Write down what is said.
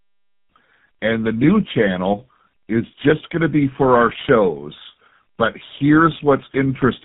And the new channel is just going to be for our shows. But here's what's interesting